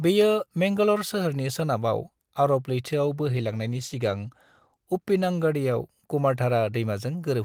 बेयो मैंगल'र सोहोरनि सोनाबाव आरब लैथोआव बोहैलांनायनि सिगां उप्पिनांगडीआव कुमारधारा दैमाजों